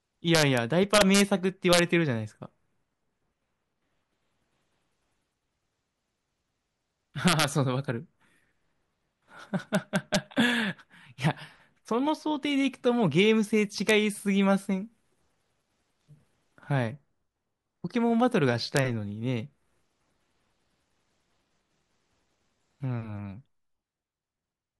いやいや、ダイパー名作って言われてるじゃないですか。ああ、そうだ、わかる。いや、その想定でいくともうゲーム性違いすぎませんはい。ポケモンバトルがしたいのにね。うん。